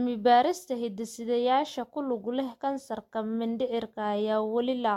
Cilmi-baarista hidde-sideyaasha ku lug leh kansarka mindhicirka ayaa weli la